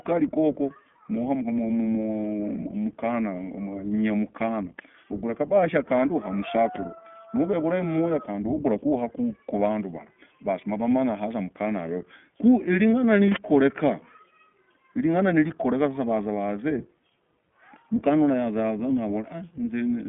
akasukari koko muhaa nyinya umukana. uvugura akabashia uhaa umusakuru. nuva umurahi mumuya uvugura uhaku avandu vara basi mavamanya umukana aveho. Ku iringana rikoreka vaza vaze. mukanura yaza mavore inze